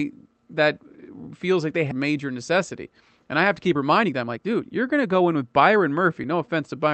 They that feels like they major necessity. And I have to keep reminding them, like, dude, you're going to go in with Byron Murphy, no offense to Byron